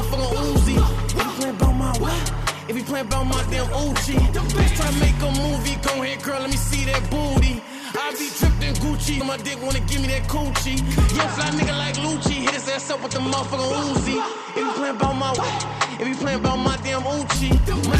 be playing about my damn Uchi. Bitch try to make a movie, go ahead, girl, let me see that booty. I be drippin' Gucci, on my dick wanna give me that coochie. Young fly nigga like Lucci, hit his ass up with the motherfuckin' Uzi. If you playin' about my what? If you playin' about my damn Uchi. Money